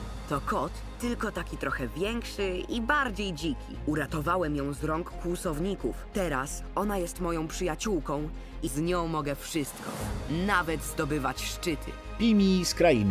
To kot, tylko taki trochę większy i bardziej dziki. Uratowałem ją z rąk kłusowników. Teraz ona jest moją przyjaciółką i z nią mogę wszystko. Nawet zdobywać szczyty. Pimi z krainy